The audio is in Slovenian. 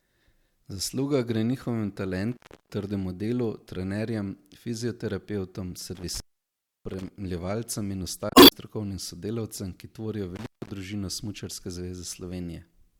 Zasluga gre njihovemu talentu, trdemu delu, trenerjem, fizioterapevtom, opremljevalcem in ostalim strokovnim sodelavcem, ki tvorijo družino Smučarske zveze slovenije.